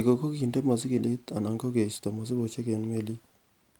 kegoo ko kinde mosiget melit anan ko keisto mosigosiek en melisiek.